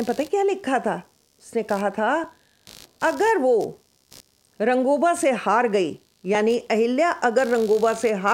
पता क्या लिखा था उसने कहा था अगर वो रंगोबा से हार गई यानी अहिल्या अगर रंगोबा से